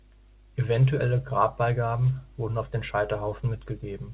Eventuelle Grabbeigaben wurden auf den Scheiterhaufen mitgegeben.